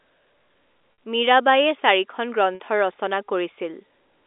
মীৰাবাইয়ে চাৰিখন গ্ৰন্থৰ ৰচনা কৰিছিল